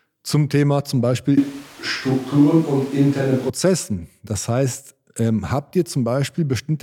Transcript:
zum Thema zum Beispiel Strukturen und interne Prozessen. Das heißt, ähm, habt ihr zum Beispiel bestimmte